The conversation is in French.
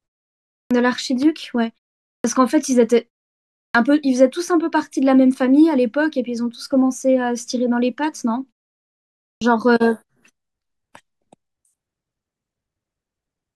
De l'archiduc, ouais. Parce qu'en fait, ils étaient un peu, ils faisaient tous un peu partie de la même famille à l'époque, et puis ils ont tous commencé à se tirer dans les pattes, non? Genre, euh,